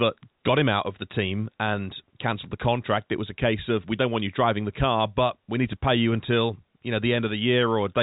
that got him out of the team and cancelled the contract. It was a case of we don't want you driving the car, but we need to pay you until you know the end of the year or a date